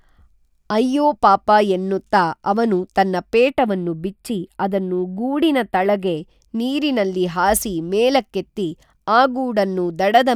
ಅಯ್ಯೋ ಪಾಪ ಎನ್ನುತ್ತಾ ಅವನು ತನ್ನ ಪೇಟವನ್ನು ಬಿಚ್ಚಿ ಅದನ್ನು ಗೂಡಿನ ತಳಗೆ ನೀರಿನಲ್ಲಿ ಹಾಸಿ ಮೇಲಕ್ಕೆತ್ತಿ ಆ ಗೂಡನ್ನು ದಡದ